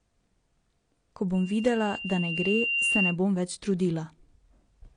Ko bom videla, da ne gre, se ne bom več trudila.